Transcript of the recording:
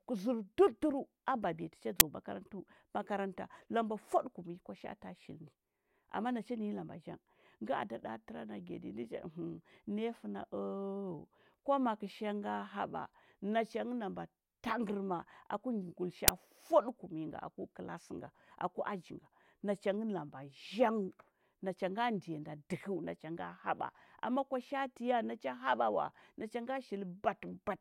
Zɚr durduru a mbabiya tɚ cha dzo makarantu makaranta lamba fwaɗɚkumnyi kwashata shili ni ama nacha ninyi lamba zang ngɚ ada ɗa tɚra na gyaɗindɚ cha ɚhɚng nayasɚna’ao kwamaksha nga haɓa na changɚ lamba tangɚrma aku ngulisha’a fwaɗɚ kumnyi nga aku kɚlasɚ nga, aku aji nga nacha ngɚ lamba zhang nacha ngɚ nachan da dɚhɚunacha nga haɓa ama kwashatu ya nacha haɓa wa nachanga shili batɚ batɚ